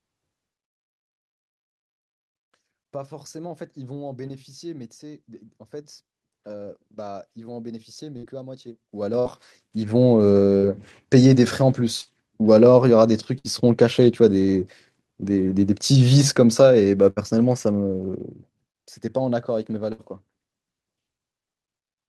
Pas forcément, en fait, ils vont en bénéficier, mais tu sais, des- en fait, euh, bah, ils vont en bénéficier, mais que à moitié. Ou alors, ils vont euh, payer des frais en plus. Ou alors, il y aura des trucs qui seront cachés, tu vois, des, des, des- des petits vices comme ça. Et bah, personnellement, ça me... C'était pas en accord avec mes valeurs, quoi.